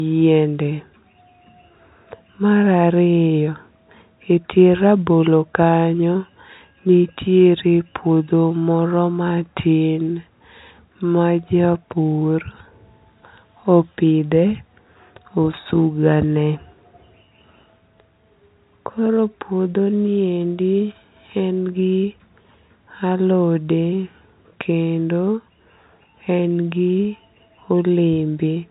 yiende. Mar ariyo, e tie rabolo kanyo nitiere puodho moro matin majapur opidhe osuga ne. Koro puodho niendi en gi alode kendo en gi olembe.